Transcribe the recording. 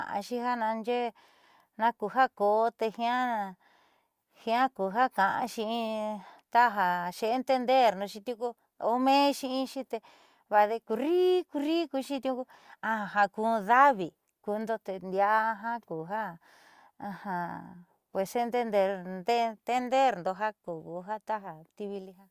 na'axi ja naaxe'e naku ja koo te jiaa jiaa ku ja ka'anxi in ta ja entenderxi tiuku o meenxi inxii te vaadeé kurri kurri kuuxi tiuku aja kun da’avi kuundo te ndiaa jiaa ku ja xe entenderdo ja ku ti vili ja.